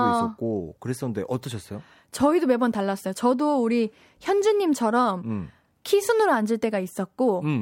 경우도 있었고 그랬었는데 어떠셨어요? 저희도 매번 달랐어요. 저도 우리 현주님처럼 음. 키순으로 앉을 때가 있었고 음.